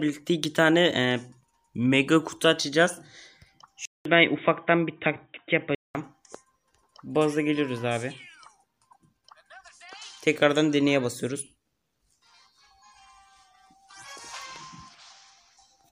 birlikte iki tane e, Mega kutu açacağız. Şöyle ben ufaktan bir taktik yapacağım. Baza geliyoruz abi. Tekrardan deneye basıyoruz.